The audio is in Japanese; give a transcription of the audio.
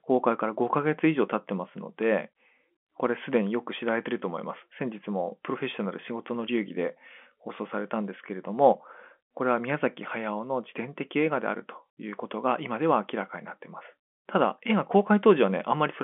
公開から5ヶ月以上経ってますので、これすでによく知られてると思います。先日もプロフェッショナル仕事の流儀で放送されたんですけれども、これは宮崎駿の自伝的映画であるということが今では明らかになっています。ただ、映画公開当時はね、あんまりそ